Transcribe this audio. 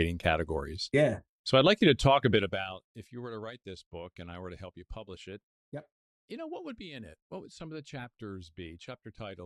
categories. Yeah. So I'd like you to talk a bit about if you were to write this book and I were to help you publish it. Yep. You know what would be in it? What would some of the chapters be? Chapter titles?